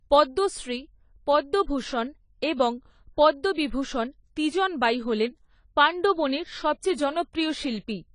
পদ্মশ্রী, পদ্মভূষণ এবং পদ্মবিভূষণ তিজন বাই হলেন পাণ্ডবনীর সবচেয়ে জনপ্রিয় শিল্পী।